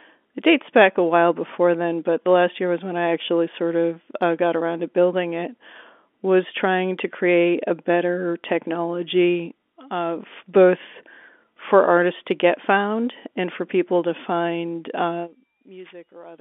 it dates back a while before then, but the last year was when I actually sort of uh, got around to building it. Was trying to create a better technology, of uh, both for artists to get found and for people to find music or other